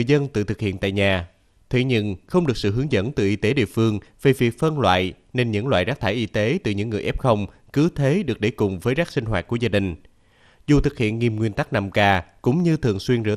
dân tự thực hiện tại nhà. Thế nhưng, không được sự hướng dẫn từ y tế địa phương về việc phân loại nên những loại rác thải y tế từ những người F0 cứ thế được để cùng với rác sinh hoạt của gia đình. Dù thực hiện nghiêm nguyên tắc 5K cũng như thường xuyên rửa